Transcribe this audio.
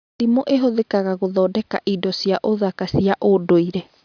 Ndimũ ĩhũthĩkaga gũthondeka indo cia ũthaka cia ũnduire